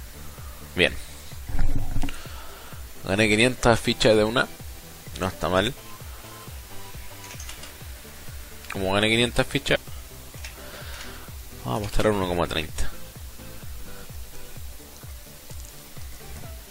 Bien. Gané 500 fichas de una. No está mal. Como gané 500 fichas, vamos a apostar a 1,30.